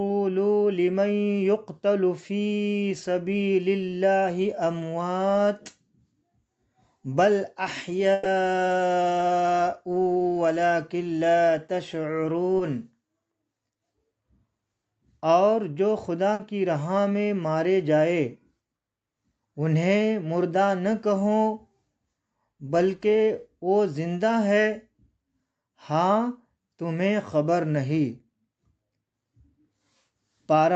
तक़ूलू लिमन युक्तलफ़ी सबीलिल्लाहि अमवात बल अहया वला किल्ला तशरून और जो खुदा की राह में मारे जाए उन्हें मुर्दा न कहो बल्कि वो ज़िंदा है हाँ तुम्हें खबर नहीं पारा